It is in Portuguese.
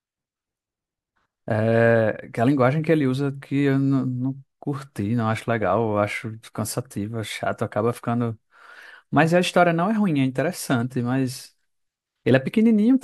É, que é a linguagem que ele usa que eu não, não curti, não acho legal, eu acho cansativa, chato, acaba ficando. Mas a história não é ruim, é interessante, mas ele é pequenininho